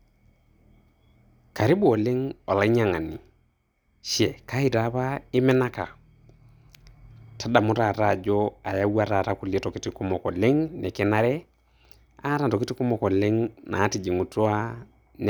Karibu oleng' olainyang'ani, shie, kai taa apa iminaka? tadamu taata ajo ayawua taata kulie tokitin kumok oleng' nikinare. Aata ntokitin kumok oleng' naatijing'utua